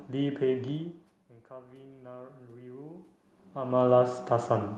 Lee Peh Gee and Kavignareru Amallathasan